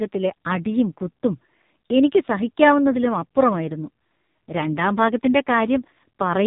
ഭാഗത്തിലെ അടിയും കുത്തും എനിക്ക് സഹിക്കാവുന്നതിലും അപ്പുറമായിരുന്നു; രണ്ടാം ഭാഗത്തിൻ്റെ കാര്യം